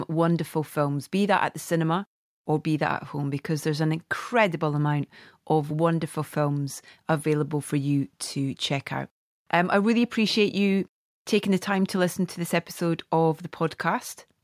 wonderful films, be that at the cinema or be that at home, because there's an incredible amount of wonderful films available for you to check out. Um, I really appreciate you taking the time to listen to this episode of the podcast